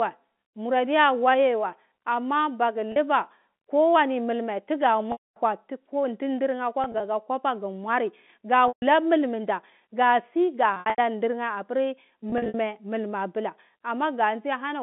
muradiya wayo wa ama bagur luba kowani mulmul tugurada mwari mvarde tu durnheh dza ka kopa gu mwori ka si ga hala ndorne apir mulmul mulmule abula ama ga nji